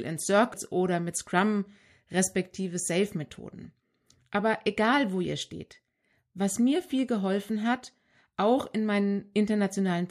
in Circles oder mit Scrum respektive Safe-Methoden. Aber egal, wo ihr steht, was mir viel geholfen hat, auch in meinen internationalen